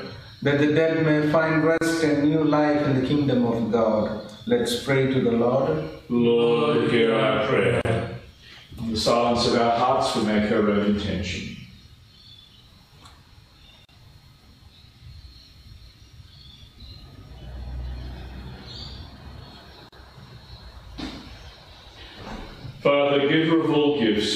That the dead may find rest and new life in the kingdom of God. Let's pray to the Lord. Lord, hear our prayer the silence of our hearts will make our own intention. Father, giver of all gifts,